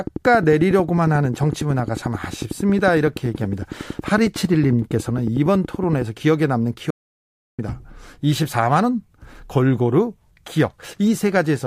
깎아내리려고만 하는 정치 문화가 참 아쉽습니다. 이렇게 얘기합니다. 8271님께서는 이번 토론에서 기억에 남는 키워드는 가지입니다. 24만원, 골고루, 기억 이 세 가지에서